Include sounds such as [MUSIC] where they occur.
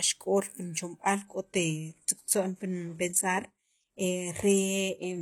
k'axk'ol pi nichomb'aal, k'ot [HESITATION] tzuktzo'n pi nipensar re